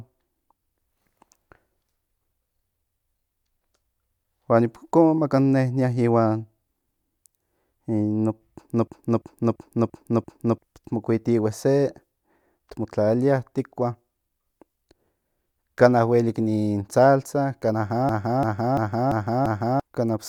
huan oncon maka in ne nia ihuan in no ti mo kuitihue se ti mo tlalia tiekhua kana huelik ni salsa kana kana